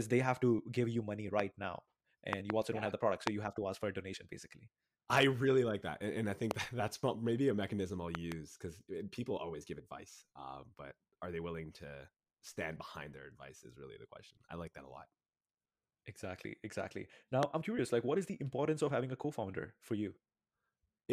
they have to give you money right now. And you also yeah. don't have the product. So you have to ask for a donation, basically. I really like that, and, and I think that that's maybe a mechanism I'll use because eh, people always give advice, uh, but are they willing to stand behind their advice is really the question. I like that a lot. Exactly, exactly. Now I'm curious, like, what is the importance of having a co-founder for you?